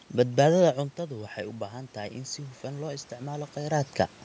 Badbaadada cuntadu waxay u baahan tahay in si hufan loo isticmaalo kheyraadka.